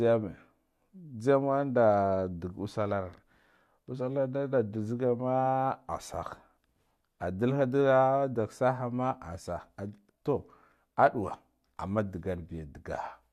jhiyeme jhiyemenda usalara usala da na jhigama asah adilha da daksana ma asah to aɗuwa amma digalbi digah